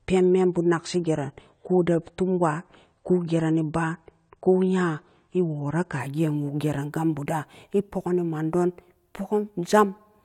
penmembu nakshi geran ko defum wo'an ko gerani ba'an ko nya eworaka geenbu wog geran gambu daan epogani mandon pogum jam